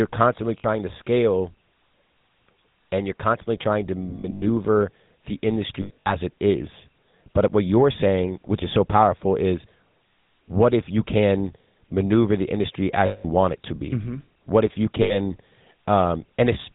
constantly trying to scale and you're constantly trying to maneuver the industry as it is. But what you're saying, which is so powerful, is what if you can maneuver the industry as want it to be? Mm-hmm. What if you can, um, and